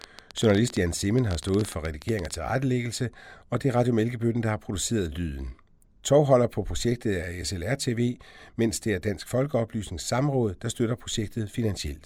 Journalist Jan Simmen har stået for redigering og tilrettelæggelse, og det er Radio Mælkebøtten, der har produceret lyden. Togholder på projektet er SLR TV, mens det er Dansk Folkeoplysningssamråd, Samråd, der støtter projektet finansielt.